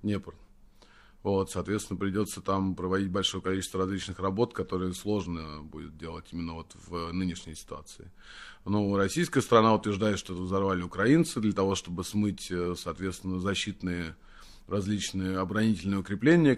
Днепр. Вот, соответственно, придется там проводить большое количество различных работ, которые сложно будет делать именно вот в нынешней ситуации. Но ну, российская страна утверждает, что это взорвали украинцы для того, чтобы смыть, э, соответственно, защитные различные оборонительные укрепления,